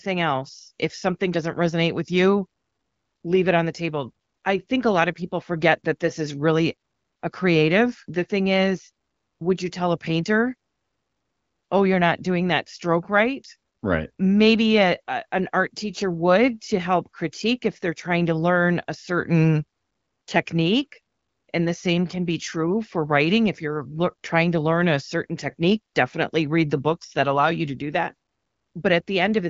else. If something doesn't resonate with you, leave it on the table. I think a lot of people forget that this is really a creative. The thing is, would you tell a painter, oh, you're not doing that stroke right? Right. Maybe a, a, an art teacher would to help critique if they're trying to learn a certain technique. And the same can be true for writing. If you're lo- trying to learn a certain technique, definitely read the books that allow you to do that. But at the end of the